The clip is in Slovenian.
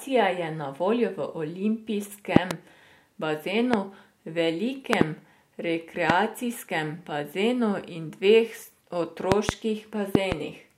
je na voljo v olimpijskem bazenu, velikem rekreacijskem bazenu in dveh otroških bazenih.